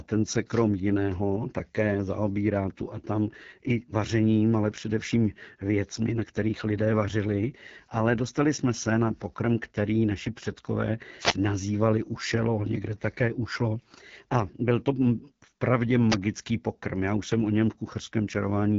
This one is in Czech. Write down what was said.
ten se krom jiného také zaobírá tu a tam i vařením, ale především věcmi, na kterých lidé vařili. Ale dostali jsme se na pokrm pokrm, který naši předkové nazývali ušelo, někde také ušlo. A byl to vpravdě magický pokrm. Já už jsem o něm v kucherském čarování